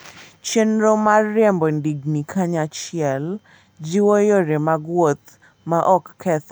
Chenro mar riembo ndigni kanyachiel jiwo yore mag wuoth maok ketho